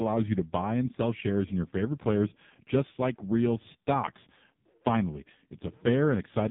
allows you to buy and sell shares in your favorite players just like real stocks. Finally, it's a fair and exciting